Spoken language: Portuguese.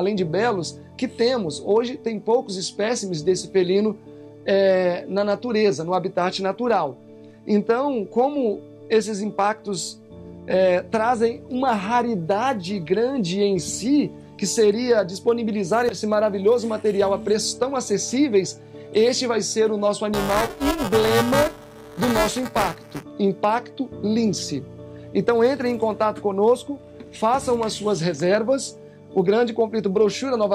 além de belos, que temos. Hoje tem poucos espécimes desse felino é, na natureza, no habitat natural. Então, como esses impactos é, trazem uma raridade grande em si, que seria disponibilizar esse maravilhoso material a preços tão acessíveis, este vai ser o nosso animal emblema do nosso impacto, Impacto Lince. Então entre em contato conosco, façam as suas reservas. O grande conflito brochura,